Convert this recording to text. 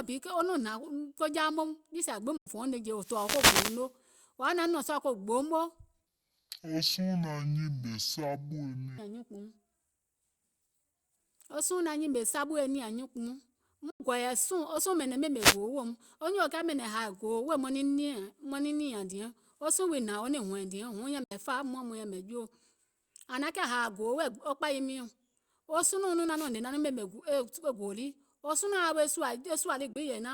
bi, kɛɛ wo nɔŋ hnȧŋ ko jaameum niì sìȧ gbiŋ fòuŋ nɛ̀ŋje wò tɔ̀ɔ̀ ko gboouŋ noo, wò yaȧ naȧŋ nɔ̀ŋ sùȧ ko gboo moo, wo suùŋ naŋ nyìmè saɓù e nìȧŋ nyuùnkpùuŋ, wo suùŋ naŋ nyìmè saɓù e nìȧŋ nyuùnkpùuŋ, maŋ gɔ̀ɔ̀yɛ̀ suùŋ, suùŋ ɓɛ̀nɛ̀ŋ ɓèmè gòò weèum, wo nyùùŋ kiȧ ɓɛ̀nɛ̀ŋ hȧȧ gòò weèum wèè maŋ niŋ nììȧŋ diɛŋ, wo suùŋ wii hnȧŋ wo niŋ hɔ̀ɛ̀ŋ diɛŋ huŋ yɛ̀mɛ̀ fȧa muȧŋ maŋ yɛ̀mɛ̀ joo, ȧŋ naŋ kiȧ hȧȧ gòò wèè wo kpȧyi miɔ̀ŋ, wo sunùuŋ nɔɔ̀ŋ naŋ nɔŋ wo ɓèmè gòò lii, wo sunɔ̀ɔŋ yaȧ weè e sùȧ, e sùȧ lii gbiŋ nauŋ